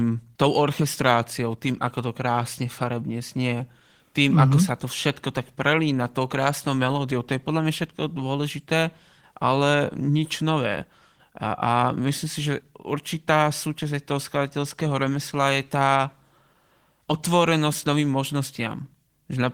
tou orchestráciou, tým, ako to krásne farebne znie, tým, mm-hmm. ako mhm. sa to všetko tak prelína tou krásnou melódiou. To je podľa mňa všetko dôležité, ale nič nové. A, a myslím si, že určitá súčasť toho skladateľského remesla je tá otvorenosť novým možnostiam. Že